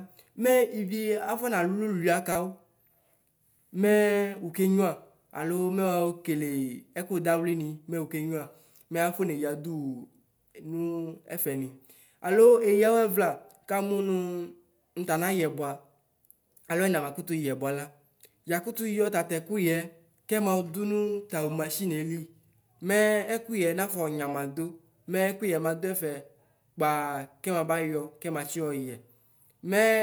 ma wɩ afɔ nalʋlʋya kanʋ mz wʋkɛ nyʋla alo mz vɔkɛlɛ ɩkɛ danɩ nʋ mz wʋkɛ nyʋla mz afɔ nyadɔ wɔ nefɩnɔ alo ɛga awɛŋlɑ kanʋ wɔ tenayɛ bɔva alo enamalɔkɔya bɔva la galɛtʋ yɛ tatɛkɛyɛ kɛmadʋ wɔ taomashɩnʋ mz skʋyɛ na afɔ nyamaho mz ɛlɔyɛ madɔ sɛɛ kɔpaa kɔbɔbɔ yɛɔ kɛmaltɔ sɛyɛ mz